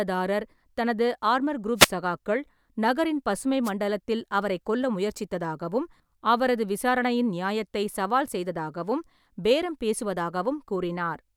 ஒப்பந்ததாரர், தனது ஆர்மர்குரூப் சகாக்கள், நகரின் பசுமை மண்டலத்தில் அவரைக் கொல்ல முயற்சித்ததாகவும், அவரது விசாரணையின் நியாயத்தை சவால் செய்ததாகவும், பேரம் பேசுவதாகவும் கூறினார்.